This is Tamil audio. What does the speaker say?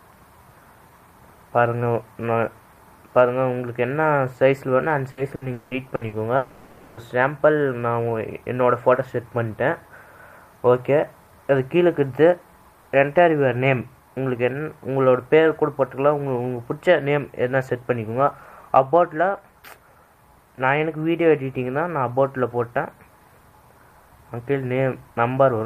பாருங்கள் நான் பாருங்கள் உங்களுக்கு என்ன சைஸில் வேணும் அந்த சைஸில் நீங்கள் எடிட் பண்ணிக்கோங்க சாம்பிள் நான் என்னோடய ஃபோட்டோ செட் பண்ணிட்டேன் ஓகே அது கீழே இருக்கிறது என்டர் யுவர் நேம் உங்களுக்கு என்ன உங்களோட பேர் கூட போட்டுக்கலாம் உங்களுக்கு உங்களுக்கு பிடிச்ச நேம் எதுனா செட் பண்ணிக்கோங்க அபவுட்டில் நான் எனக்கு வீடியோ எடிட்டிங் தான் நான் அபவுட்டில் போட்டேன் அங்கே நேம் நம்பர்